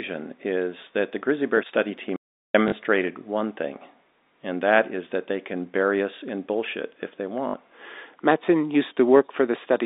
is that the grizzly bear study team demonstrated one thing, and that is that they can bury us in bullshit if they want. Mattson used to work for the study